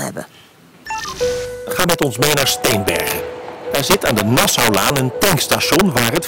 hebben. Ga met ons mee naar Steenbergen. Daar zit aan de Nassaulaan een tankstation waar het